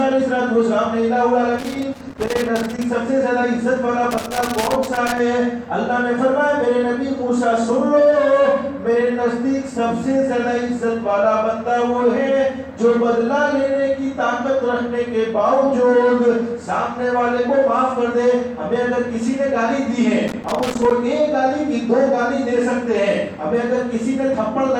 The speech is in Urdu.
علیہ السلام نے الہ العالمین تیرے نزدیک سب سے زیادہ عزت والا بندہ کون سا ہے اللہ نے فرمایا میرے نبی موسیٰ سن لو میرے نزدیک سب سے زیادہ عزت والا بندہ وہ ہے جو بدلہ لینے کی طاقت رکھنے کے باوجود سامنے والے کو معاف کر دے ہمیں اگر کسی نے گالی دی ہے ہم اس کو ایک گالی کی دو گالی دے سکتے ہیں ہمیں اگر کسی نے تھپڑ